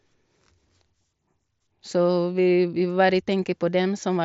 Så vi vi bare tenker på dem som